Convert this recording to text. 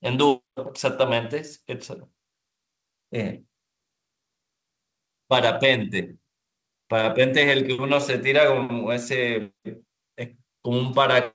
Enduro, exactamente. es- es- eh, parapente. Parapente es el que uno se tira como ese, es como un